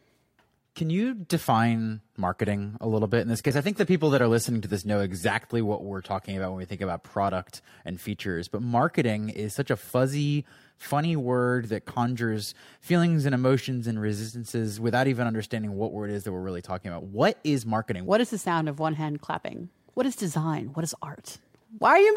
Can you define marketing a little bit in this case? I think the people that are listening to this know exactly what we're talking about when we think about product and features, but marketing is such a fuzzy, funny word that conjures feelings and emotions and resistances without even understanding what word it is that we're really talking about. What is marketing? What is the sound of one hand clapping? What is design? What is art? Why are you